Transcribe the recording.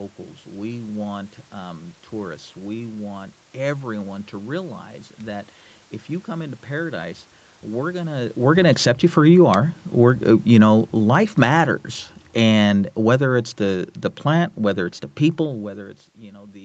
locals, we want um, tourists, we want everyone to realize that if you come into paradise, we're gonna we're gonna accept you for who you are. We're you know life matters and whether it's the the plant, whether it's the people, whether it's you know the